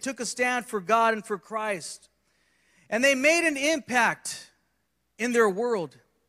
took a stand for God and for Christ. And they made an impact in their world.